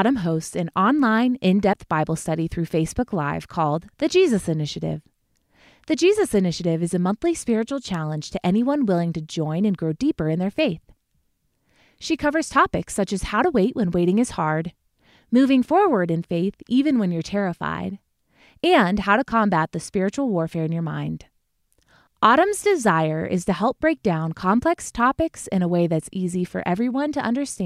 Autumn hosts an online, in depth Bible study through Facebook Live called The Jesus Initiative. The Jesus Initiative is a monthly spiritual challenge to anyone willing to join and grow deeper in their faith. She covers topics such as how to wait when waiting is hard, moving forward in faith even when you're terrified, and how to combat the spiritual warfare in your mind. Autumn's desire is to help break down complex topics in a way that's easy for everyone to understand